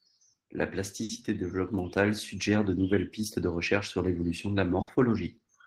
La plasticité développementale suggère de nouvelles pistes de recherche sur l'évolution de la morphologie.